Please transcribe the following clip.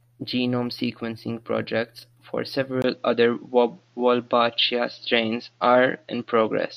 Genome sequencing projects for several other "Wolbachia" strains are in progress.